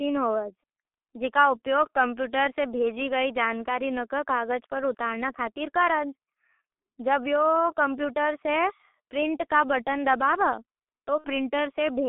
छे, जिको उपयोग कंप्यूटर से भेजी गई जानकारी ने कागज पर उतारण खातर करज। जब थूं कंप्यूटर से प्रिंट का बटन दबावै, तो प्रिंटर में